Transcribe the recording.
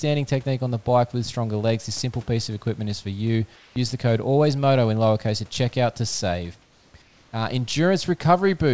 standing technique on the bike with stronger legs, this simple piece of equipment is for you. Use the code ALWAYSMOTO in lowercase at checkout to save. Uh, endurance recovery